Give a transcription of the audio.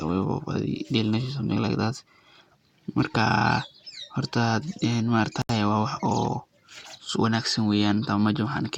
marka waa wax wanagsan meesha